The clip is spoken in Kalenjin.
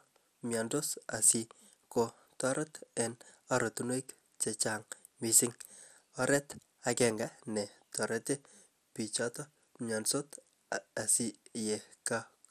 asi kotareti en oratuniek chechang missing ko oret agenge ne tareti bich choton miandos yekaketeyi